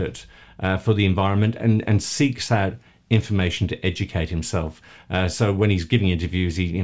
uh, for the environment and, and seeks out information to educate himself. Uh, so when he's giving interviews, he you